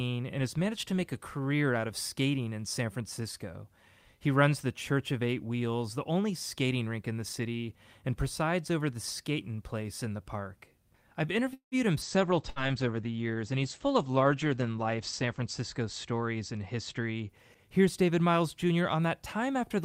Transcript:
and has managed to make a career out of skating in San Francisco. He runs the Church of Eight Wheels, the only skating rink in the city, and presides over the skating place in the park. I've interviewed him several times over the years, and he's full of larger than life San Francisco stories and history. Here's David Miles Jr. on that time after the